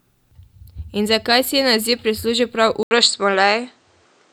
In zakaj si je naziv prislužil prav Uroš Smolej?